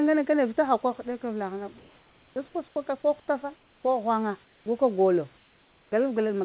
kana vita ha koɓ heɗeki avəlagh na gu da səkwata səkwa ka ko hutafa ko ghwaya gu ka golo galəf galaɗ